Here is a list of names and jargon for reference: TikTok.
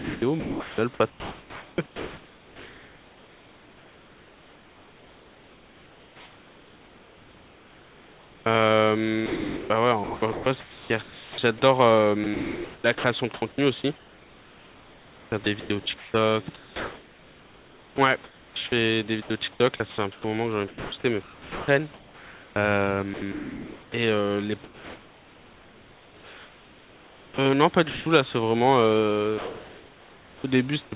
vidéo, mais au final, pas tant. Euh, bah ouais, encore une fois, c'est tout ce qui est artistique. J'adore euh, la création de contenu aussi, faire des vidéos TikTok, tout ça. Ouais, je fais des vidéos TikTok, là, ça fait un petit moment que j'en ai pas posté, mais il faut que je reprenne. Euh, et euh, les Euh, non, pas du tout, là, c'est vraiment... euh, Au début, c'était